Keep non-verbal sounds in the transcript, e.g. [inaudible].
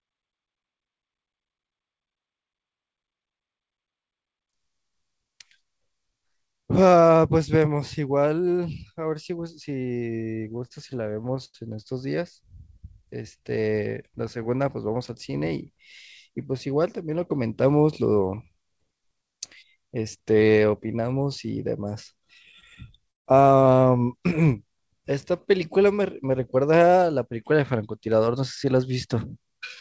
Ah, pues vemos, igual, a ver si, gus- si gusta si la vemos en estos días. Este, la segunda, pues vamos al cine y, y pues igual también lo comentamos, lo, este, opinamos y demás. Am, [clears throat] esta película me, me recuerda a la película de Francotirador, no sé si la has visto.